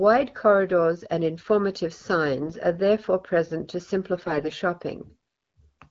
Wide corridors and informative signs are therefore present to simplify the shopping.